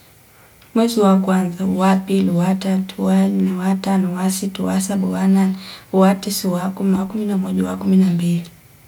Mwezi wa kwanza, wa pilu, wa tatu, wa nne, wa tano, wa situ, wa saba, wa nane, uwatiso, wakuma, wakumi na moja, wakumi na mbili